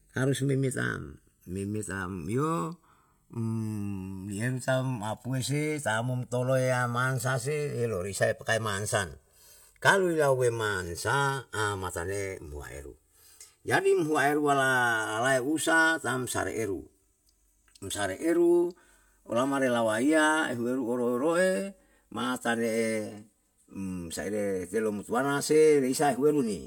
Harus mimi tam, mimi tam yo i eru tam apue se tamum tolo yamansa se elo isae pakae mansa, kalu ilaue mansa, amatane umwaeru. Jadi umwaeru wala alae usa tam sa re eru, tamsa re eru olama rewalaiya ehu eru oro roe matane saele telo mutuana se lisa ehuwem ni,